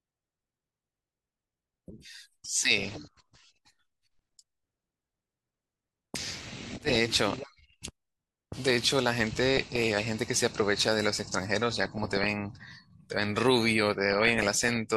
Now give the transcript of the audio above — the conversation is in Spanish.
sí. De hecho, de hecho la gente, eh, hay gente que se aprovecha de los extranjeros, ya como te ven, te ven rubio, te oyen el acento,